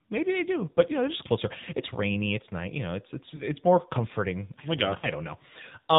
Maybe they do, but you know they're just closer. It's rainy. It's night. You know, it's it's it's more comforting. I don't, guess. don't know.